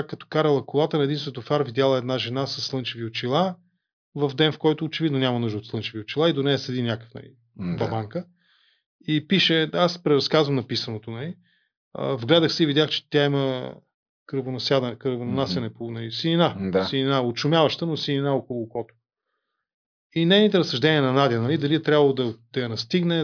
като карала колата на един светофар видяла една жена с слънчеви очила в ден, в който очевидно няма нужда от слънчеви очила и до нея седи някакъв нали, да. банка. И пише, аз преразказвам написаното. Нали. Вгледах се и видях, че тя има кръвонасяне, кръвонасяне по нали, синина. Да. Синина, очумяваща, но синина около окото. И нейните разсъждения на Надя, нали, дали е трябвало да, да я настигне,